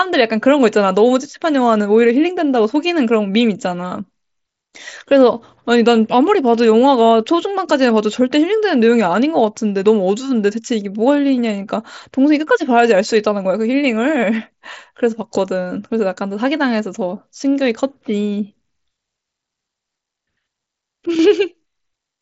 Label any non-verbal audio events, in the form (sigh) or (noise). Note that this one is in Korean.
사람들이 약간 그런 거 있잖아. 너무 찝찝한 영화는 오히려 힐링된다고 속이는 그런 밈 있잖아. 그래서, 아니, 난 아무리 봐도 영화가 초중반까지는 봐도 절대 힐링되는 내용이 아닌 것 같은데, 너무 어두운데 대체 이게 뭐가 힐링이냐니까, 동생이 끝까지 봐야지 알 수 있다는 거야, 그 힐링을. (laughs) 그래서 봤거든. 그래서 약간 더 사기당해서 더 충격이 컸지.